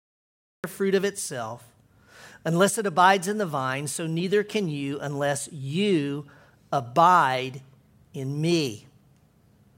fruit of itself unless it abides in the vine, so neither can you unless you abide in me.